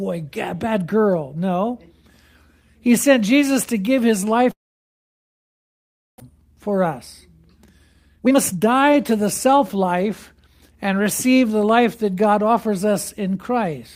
boy, bad girl. No. He sent Jesus to give his life for us. We must die to the self life and receive the life that God offers us in Christ.